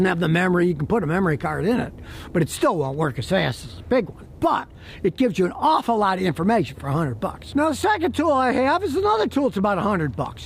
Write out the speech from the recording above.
have the memory. You can put a memory card in it, but it still won't work as fast as a big one. But it gives you an awful lot of information for 100 bucks. Now, the second tool I have is another tool that's about 100 bucks.